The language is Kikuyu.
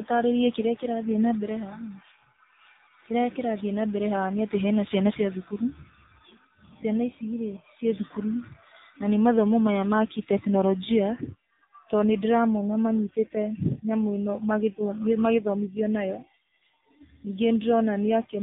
ũtaarĩrie nĩkĩĩ kĩrathiĩ na mbere haha? Kĩrĩa kĩrathiĩ na mbere haha nĩ atĩ hena ciana cia thukuru, ciana ici rĩ, ciĩ thukuru na nĩ mathomo maya makĩ kitekinologia, tondũ nĩ ndĩramona manyitĩte nyamũ ĩno magĩthomithio nayo. Ningĩ nĩ ndĩrona nĩ akenu